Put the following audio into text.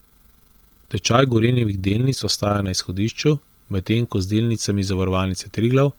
Tečaj Gorenjevih delnic ostaja na izhodišču, medtem ko z delnicami Zavarovalnice Triglav